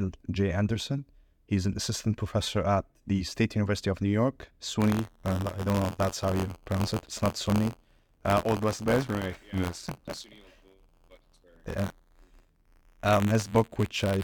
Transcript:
J. Anderson. He's an assistant professor at the State University of New York, SUNY. Uh, I don't know if that's how you pronounce it. It's not SUNY. Uh, Old West Bear. That's right. Yeah. Yes. yeah. Um, his book, which I